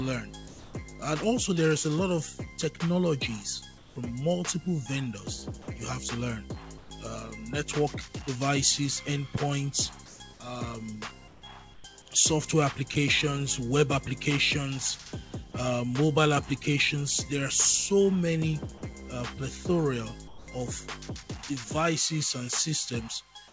learn. And also, there is a lot of technologies from multiple vendors you have to learn uh, network devices, endpoints, um, software applications, web applications, uh, mobile applications. There are so many uh, plethora of devices and systems